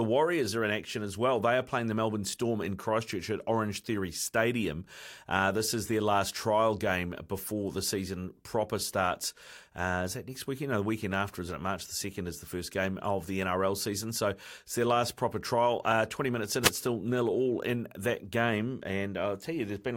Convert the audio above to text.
Warriors are in action as well. They are playing the Melbourne Storm in Christchurch at Orangetheory Stadium. Uh, this is their last trial game before the season proper starts uh, is that next weekend? No, the weekend after, isn't it? March the 2nd is the first game of the NRL season. So it's their last proper trial. Uh, 20 minutes in, it's still nil all in that game. And I'll tell you, there's been